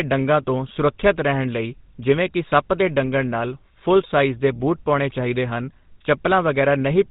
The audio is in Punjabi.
ਡੰਗਾਂ ਤੋਂ ਸੁਰੱਖਿਅਤ ਰਹਿਣ ਲਈ ਜਿਵੇਂ ਕਿ ਸੱਪ ਦੇ ਡੰਗਣ ਨਾਲ ਫੁੱਲ ਸਾਈਜ਼ ਦੇ ਬੂਟ ਪਾਉਣੇ ਚਾਹੀਦੇ ਹਨ ਚੱਪਲ ਵਗੈਰਾ ਨਹੀਂ